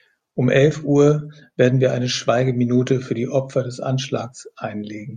Um elf Uhr werden wir eine Schweigeminute für die Opfer des Anschlags einlegen.